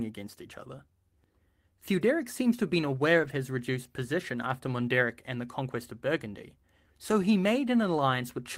against each other. Theuderic seems to have been aware of his reduced position after Munderic and the conquest of Burgundy, so he made an alliance with